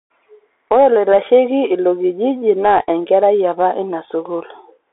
Ore oloitasheki ilo kijiji na enkarai apa inasukuul